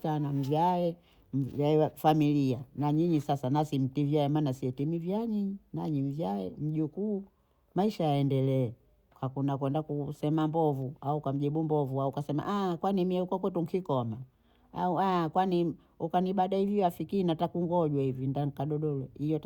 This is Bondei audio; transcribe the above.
sana mvyae mve- lee familia nanyi sasa nasi mtivyee maana siye timevyaa nyinyi nanyi mvyae mjukuu Maisha yaendelee, hakuna kwenda kusema mbovu au ukamjibu mbovu au ukasema kwani mie huko kwetu nkikoma au kwani ukanibada hivi wafikiri nata kungojwa hivi nda nkadodoe hiyo